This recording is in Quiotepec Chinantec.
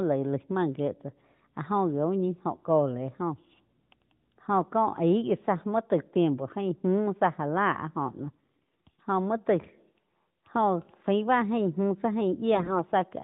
laig, laig máh gíe tsá áh jóh gi úh ñi óh cole jo-jo cóh aig gi záh, múo taig tiempo jain múh zá já la áh óh noh oh múo taih óh fain bá jaim múh zi jain yía joh zá ká